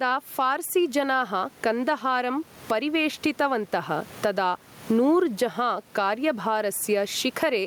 यदा फारसीजनाः कन्दहारं परिवेष्टितवन्तः, तदा नूर् जहाँ कार्यभारस्य शिखरे